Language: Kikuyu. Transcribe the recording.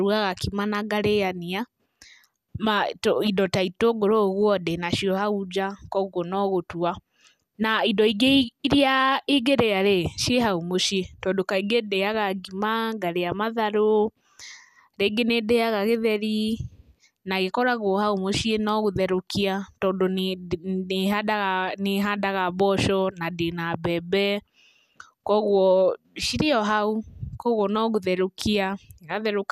ngaruga gakima na ngarĩania, indo ta itũngũru ũguo ndĩnacio hau nja koguo nogũtua, na indo ingĩ iria ingĩrĩa-rĩ ciĩhau mũciĩ tondũ kaingĩ ndĩaga ngima, ngarĩa matharũ, rĩngĩ nĩndĩaga gĩtheri na gĩkoragwo hau mũciĩ no gũtherũkia tondũ nĩ handaga nĩ handaga mboco na ndĩna mbembe koguo cirĩ o hau, koguo no gũtherũkia igatherũka